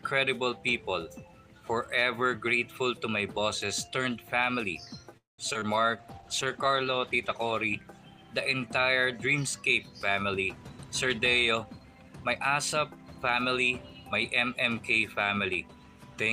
incredible people. Forever grateful to my bosses turned family, Sir Mark, Sir Carlo, Tita Cory, the entire Dreamscape family, Sir Deo, my ASAP family, my MMK family. Thank